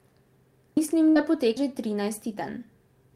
Mislim, da poteka že trinajsti teden...